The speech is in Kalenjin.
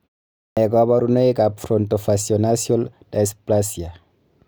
Nee kabarunoikab Frontofacionasal dysplasia?